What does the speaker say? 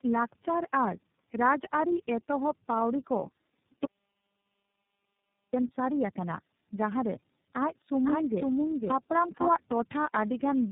ᱞᱟᱠᱪᱟᱨ ᱟᱨ ᱨᱟᱡᱜᱟᱨᱤ ᱮᱛᱚᱦᱚᱵᱯᱟᱣᱲᱤ ᱠᱚ ᱢᱤᱫᱴᱟᱝ ᱥᱟᱨᱤ ᱟᱠᱟᱱᱟ, ᱡᱟᱦᱟᱨᱮ ᱟᱡ ᱥᱩᱢᱩᱱ ᱜᱮ ᱦᱟᱯᱲᱟᱢ ᱠᱚᱣᱟᱜ ᱴᱚᱴᱷᱟ ᱟᱰᱤᱜᱟᱱ